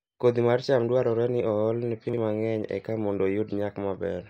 Kodhi mar cham dwarore ni oole pi mang'eny eka mondo oyud nyak maber